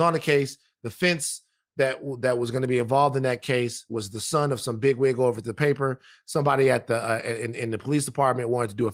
on the case. The fence that that was going to be involved in that case was the son of some bigwig over at the paper. Somebody at the uh, in, in, the police department wanted to do a